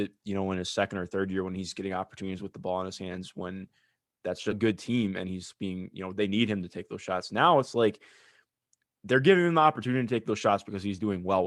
it, you know, in his second or third year when he's getting opportunities with the ball in his hands, when that's just good team and he's being, you know, they need him to take those shots. Now it's like they're giving him the opportunity to take those shots because he's doing well